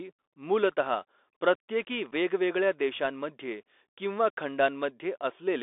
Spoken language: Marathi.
मूलतहा प्रत्येकी वेगवेगळ्या देशांमध्ये किंवा खंडांमध्ये असलेले